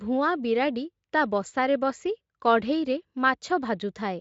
ଭୁଆଁ ବିରାଡ଼ି, ତା’ ବସାରେ ବସି, କଢ଼େଇରେ ମାଛ ଭାଜୁଥାଏ ।